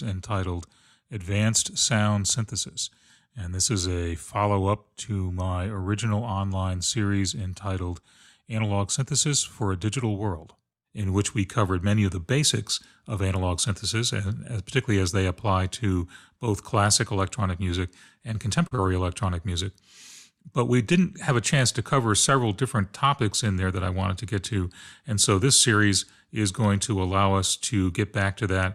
entitled Advanced Sound Synthesis. And this is a follow up to my original online series entitled Analog Synthesis for a Digital World, in which we covered many of the basics of analog synthesis, and particularly as they apply to both classic electronic music and contemporary electronic music but we didn't have a chance to cover several different topics in there that I wanted to get to. And so this series is going to allow us to get back to that